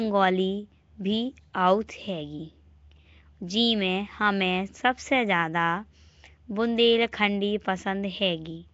बांग्ला भी आउथ हैंगी। जी में हमे सबसे जादा बुंदेलखंडी पसंद हैंगी।